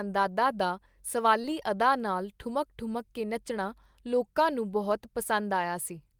ਦਾਦਾ ਦਾ ਸਵਾਲੀ ਅਦਾ ਨਾਲ ਠੁਮਕ-ਠੁਮਰ ਕੇ ਨੱਚਣਾ ਲੋਕਾਂ ਨੂੰ ਬਹੁਤ ਪਸੰਦ ਆਇਆ ਸੀ.